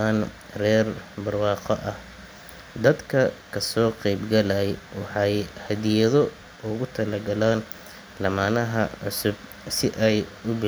rer borwaqo ahh, dadka kasoqeyb galayo waxey hadyadho ugu targalan lamanaha cusub si ey